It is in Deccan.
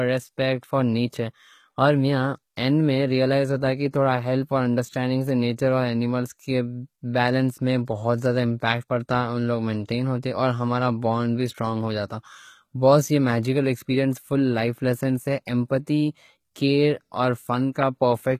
ریسپیکٹ فور نیچر. اور میں ریالائز ہوتا کہ تھوڑا ہیلپ اور انڈرسٹینڈنگ سے نیچر اور انیملز کے بیلنس میں بہت زیادہ امپیکٹ پڑتا، ان لوگ مینٹین ہوتے، اور ہمارا بانڈ بھی سٹرونگ ہو جاتا. بوس یہ ماجیکل ایکسپیرینس فل لائف لیسنز سے—ایمپتھی، کیئر اور فن کا پرفیکٹ